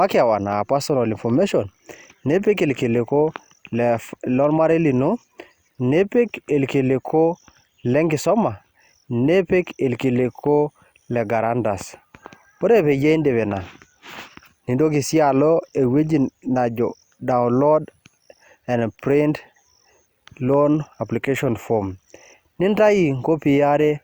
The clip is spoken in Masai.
lemakeon aa personal information nipik irkiliku lormarei lino nipik irkiliku lenkisuma nipik irkiliku legarantas ore peyie iindip ina nintoki sii alo ewueji najo download and print application form nitayu inkopii are